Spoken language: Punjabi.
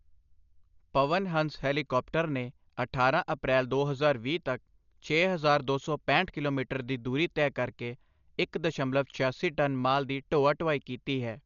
ਪਵਨ ਹੰਸ ਹੈਲੀਕੌਪਟਰ ਨੇ ਅਠਾਰਾਂ ਅਪ੍ਰੈਲ, ਦੋ ਹਜ਼ਾਰ ਵੀਹ ਤੱਕ ਛੇ ਹਜ਼ਾਰ ਦੋ ਸੋ ਪੈਂਹਠ ਕਿਲੋਮੀਟਰ ਦੀ ਦੂਰੀ ਤੈਅ ਕਰਕੇ ਇਕ ਦਸ਼ਮਲਵ ਛਿਆਸੀ ਟਨ ਮਾਲ ਦੀ ਢੋਆ ਢੁਆਈ ਕੀਤੀ ਹੈ।